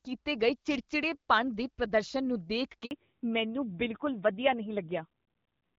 ਕੀਤੇ ਗਏ ਚਿੜਚਿੜੇਪਣ ਦੇ ਪ੍ਰਦਰਸ਼ਨ ਨੂੰ ਦੇਖ ਕੇ ਮੈਨੂੰ ਬਿਲਕੁਲ ਵਧੀਆ ਨਹੀਂ ਲੱਗਿਆ।